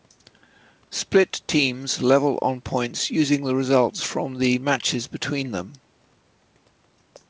Split teams level on points using the results from the matches between them.